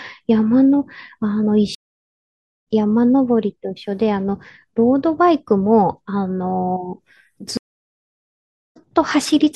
山の、あの、一山登りと一緒で、あの、ロードバイクも、あの、ずっと走り